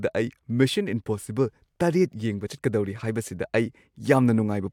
ꯑꯩ Mission Impossible ꯷ ꯌꯦꯡꯕ ꯆꯠꯀꯗꯧꯔꯤ ꯍꯥꯏꯕꯁꯤꯗ ꯑꯩ ꯌꯥꯝꯅ ꯅꯨꯡꯉꯥꯏꯕ